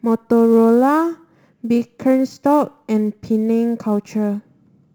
Motorola Birkenstock and Penang Culture